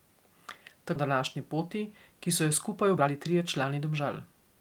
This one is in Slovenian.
na današnji poti, ki so jo skupaj ubrali trije člani Domžal.